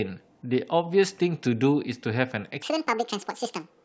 the obvious thing to do is to have an excellent public transport system